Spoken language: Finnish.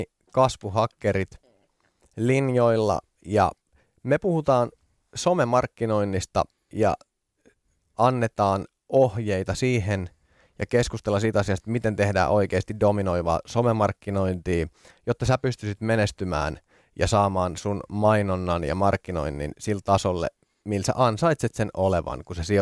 kasvuhakkerit linjoilla ja me puhutaan somemarkkinoinnista ja annetaan ohjeita siihen ja keskustella siitä asiasta, miten tehdään oikeasti dominoivaa somemarkkinointia, jotta sä pystyisit menestymään ja saamaan sun mainonnan ja markkinoinnin sillä tasolle, millä sä ansaitset sen olevan, kun sä sijoitat